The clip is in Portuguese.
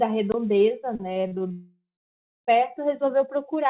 da redondeza, né, do- das perto, resolveu procurar